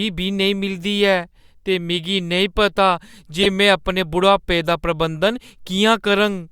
बी नेईं मिलदी ऐ ते मिगी नेईं पता जे में अपने बुढ़ापे दा प्रबंधन किʼयां करङ।